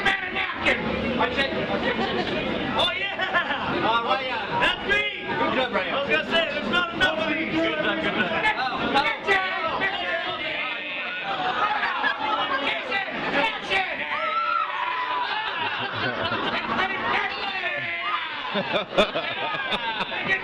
Justin! Oh, yeah! Oh, Ryan! That's me! Good job, Ryan. I was gonna say, we